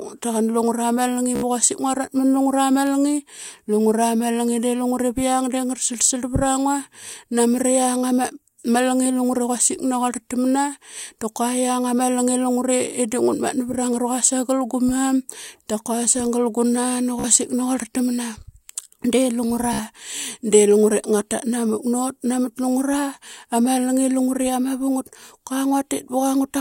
lungra ma lngi de lungre viang de drassrl vrangua namriang ama lingi lungre quasik naqurl tamna. Da qua yiang ama lngi de ngutmatna vrangt sangl ngu-mam da qua sangl ngunan i quasik naqurl tamna de lungra de lungre ngatat namuk not namt lungra ama lingi i lungra ma vungt qua nguatit bqa ngtaqan